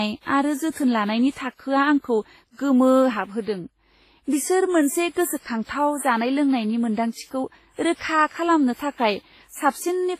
आरो जोथोन लानायनि थाखोआ आंखौ गोमोहाबहोदों, बिसोर मोनसे गोसोखांथाव जानाय लोंनायनि मोन्दांथिखौ रोखा खालामनो थाखाय साबसिननिफ्राय